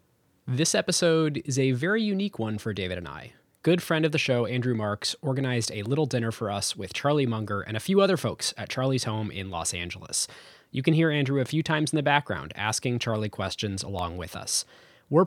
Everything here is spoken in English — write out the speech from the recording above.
This episode is a very unique one for David and I. Good friend of the show, Andrew Marks, organized a little dinner for us with Charlie Munger and a few other folks at Charlie's home in Los Angeles. You can hear Andrew a few times in the background asking Charlie questions along with us. We're